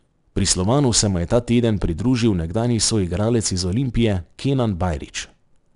Pri Slovanu se mu je ta teden pridružil nekdanji soigralec iz Olimpije Kenan Bajrić.